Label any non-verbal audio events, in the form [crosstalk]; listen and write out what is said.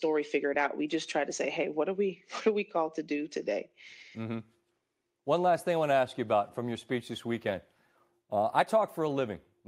story figured out. We just try to say, hey, what are we [laughs] what are we called to do today? Mm-hmm. One last thing I want to ask you about from your speech this weekend. Uh, I talk for a living,